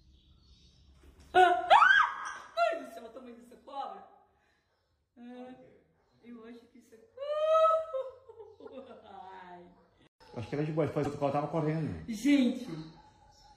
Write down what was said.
Ah! Ah! Ai, do céu, o tamanho dessa cobra. Ah, eu acho que isso é... Acho que era de boa, faz outro ela tava correndo. Gente,